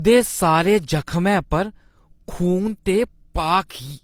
उʼदे सारे जखमै पर खून ते पाक ही।